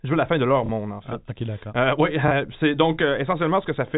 Je veux la fin de leur monde, en fait. Ah, ok, d'accord. Euh, oui, euh, c'est donc essentiellement ce que ça fait,